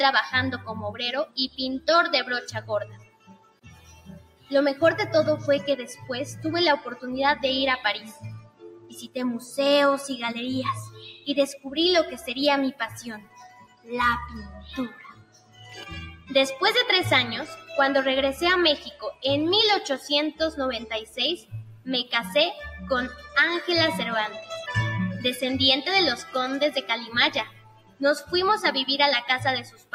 trabajando como obrero y pintor de brocha gorda. Lo mejor de todo fue que después tuve la oportunidad de ir a París. Visité museos y galerías y descubrí lo que sería mi pasión, la pintura. Después de tres años, cuando regresé a México en 1896, me casé con Ángela Cervantes, descendiente de los condes de Calimaya. Nos fuimos a vivir a la casa de sus